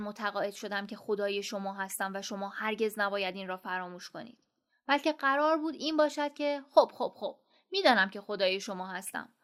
متقاعد شدم که خدای شما هستم و شما هرگز نباید این را فراموش کنید. بلکه قرار بود این باشد که خب خب خب میدانم که خدای شما هستم.